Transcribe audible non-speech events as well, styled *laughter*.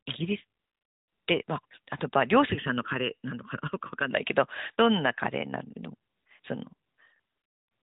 イギリスって、まあ、あと、まあ、両関さんのカレーなのかな *laughs* よくわかんないけど、どんなカレーになるのその、